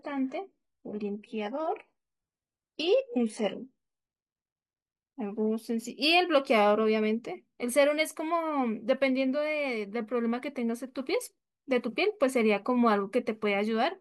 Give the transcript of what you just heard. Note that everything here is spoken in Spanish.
hidratante, un limpiador y un serum. Algo sencillo. Y el bloqueador, obviamente. El serum es como, dependiendo de, del problema que tengas en tu piel, de tu piel, pues sería como algo que te puede ayudar